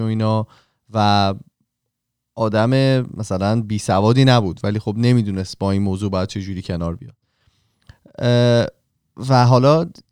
و اینا و آدم مثلا بی سوادی نبود ولی خب نمیدونست با این موضوع باید چجوری کنار بیاد و حالا